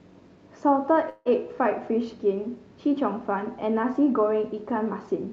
Salted Egg fried fish skin Chee Cheong Fun and Nasi Goreng Ikan Masin